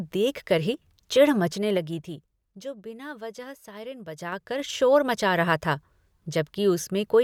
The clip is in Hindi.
देखकर ही चिढ़ मचने लगी जो बिना वजह साइरन बजाकर शोर मचा रहा था, जबकि उसमें कोई